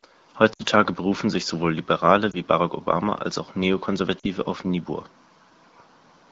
Heutzutage berufen sich sowohl Liberale wie Barack Obama als auch Neokonservative auf Niebuhr.